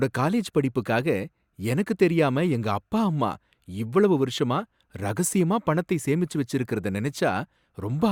college படிப்புக்காக எனக்கு தெரியாம எங்க அப்பா அம்மா, இவ்வளவு வருஷமா ரகசியமா பணத்தை சேமிச்சு வச்சிருக்கறத நினைச்சா ரொம்ப